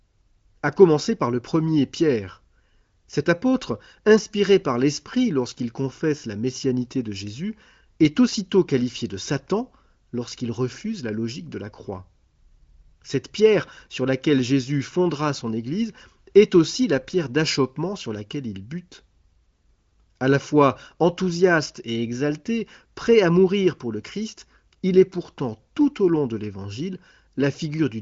À commencer par le premier Pierre. Cet apôtre, inspiré par l'Esprit lorsqu'il confesse la messianité de Jésus, est aussitôt qualifié de Satan lorsqu'il refuse la logique de la croix. Cette pierre sur laquelle Jésus fondera son Église est aussi la pierre d'achoppement sur laquelle il bute. À la fois enthousiaste et exalté, prêt à mourir pour le Christ, il est pourtant tout au long de l'Évangile la figure du